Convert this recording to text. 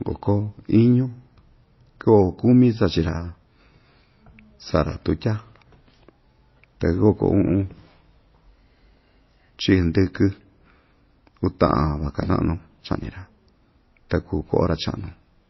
oko iñu kɨvɨ oko kumi chachi‑ra saꞌa‑ra tutya ta kɨvɨ oko uꞌun chiꞌi ndɨkɨ uu taꞌan vaca naꞌnu chaꞌñi‑ra ta kuu koꞌo ra chaꞌñi